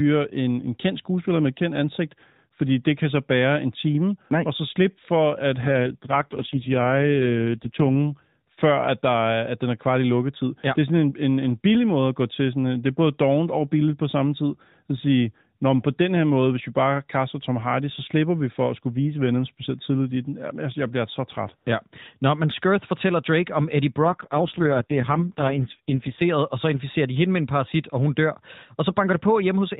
hyre en, en kendt skuespiller med kendt ansigt, fordi det kan så bære en time, Nej. og så slip for at have dragt og CGI øh, det tunge, før at, der er, at den er kvart i lukketid. Ja. Det er sådan en, en, en billig måde at gå til. Sådan en, øh, det er både dovent og billigt på samme tid. At sige, når man på den her måde, hvis vi bare kaster Tom Hardy, så slipper vi for at skulle vise Venom, specielt tidligt i den. Jamen, altså, jeg bliver så træt. Ja. Nå, men Skirth fortæller Drake om Eddie Brock, afslører, at det er ham, der er inficeret, og så inficerer de hende med en parasit, og hun dør. Og så banker det på hjemme hos